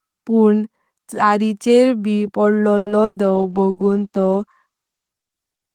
पून चारी चेर ब पडलो डोव बागुन तो